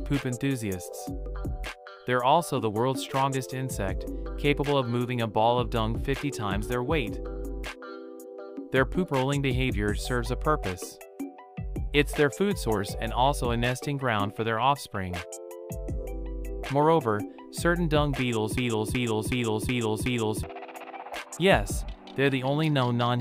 poop enthusiasts. They're also the world's strongest insect, capable of moving a ball of dung 50 times their weight. Their poop-rolling behavior serves a purpose. It's their food source and also a nesting ground for their offspring. Moreover, certain dung beetles Yes, they're the only known